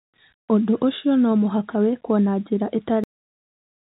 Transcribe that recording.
Ũndũ ũcio no mũhaka wĩkwo na njĩra ĩtarĩ